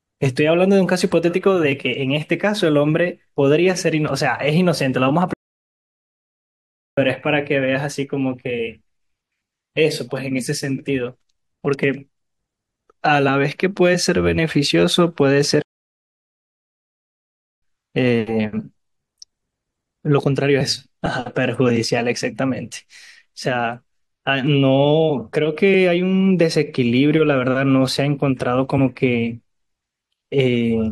Estoy hablando de un caso hipotético de que en este caso el hombre podría ser, ino- o sea, es inocente, lo vamos a pero es para que veas así como que eso, pues en ese sentido, porque a la vez que puede ser beneficioso, puede ser eh, Lo contrario es ajá, perjudicial, exactamente. O sea, ah, no, creo que hay un desequilibrio, la verdad, no se ha encontrado como que eh,